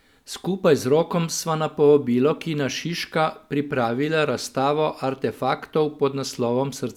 Skupaj z Rokom sva na povabilo Kina Šiška pripravila razstavo artefaktov pod naslovom